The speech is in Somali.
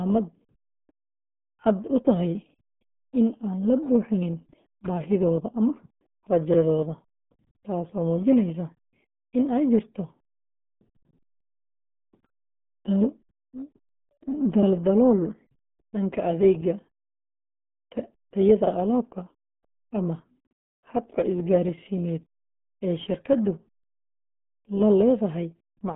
calaamad cad u tahay in aan la buuxin baahidooda ama rajadooda, taasoo muujinaysa in ay jirto daldalool dhanka adeegga, tayada alaabta, ama habka isgaarsiineed ee shirkaddu la leedahay